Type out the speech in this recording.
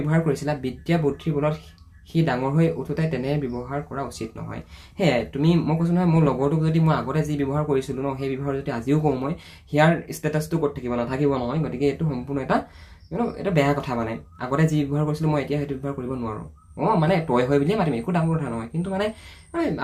ব্যৱহাৰ কৰিছিলা বিদ্যা বুদ্ধিৰ বলত সি ডাঙৰ হৈ উঠোতে তেনে ব্যৱহাৰ কৰা উচিত নহয় সেয়াই তুমি মই কৈছোঁ নহয় মোৰ লগৰটোক যদি মই আগতে যি ব্যৱহাৰ কৰিছিলোঁ ন সেই ব্যৱহাৰ যদি আজিও কওঁ মই সিয়াৰ ষ্টেটাছটো ক'ত থাকিব নাথাকিব নহয় গতিকে এইটো সম্পূৰ্ণ এটা এটা বেয়া কথা মানে আগতে যি ব্যৱহাৰ কৰিছিলোঁ মই এতিয়া সেইটো ব্যৱহাৰ কৰিব নোৱাৰোঁ অঁ মানে তই হয় বুলিয়ে মাতিম একো ডাঙৰ কথা নহয় কিন্তু মানে